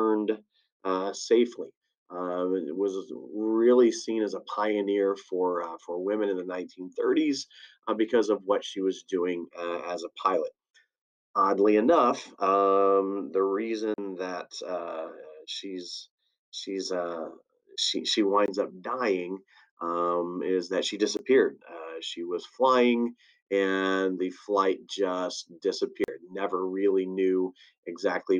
uh, safely. it was really seen as a pioneer for for women in the 1930s because of what she was doing as a pilot. Oddly enough, um, the reason that she's she's uh, she, she winds up dying um, is that she disappeared. Uh, she was flying and the flight just disappeared. Never really knew exactly